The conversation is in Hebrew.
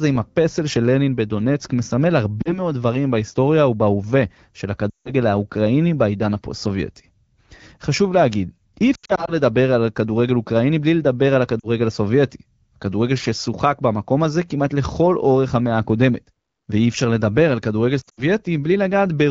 עם הפסל של לנין בדונצק מסמל הרבה מאוד דברים בהיסטוריה ובהווה של הכדורגל האוקראיני בעידן הפוסט-סובייטי. חשוב להגיד, אי אפשר לדבר על כדורגל אוקראיני בלי לדבר על הכדורגל הסובייטי. כדורגל ששוחק במקום הזה כמעט לכל אורך המאה הקודמת. ואי אפשר לדבר על כדורגל סובייטי בלי לגעת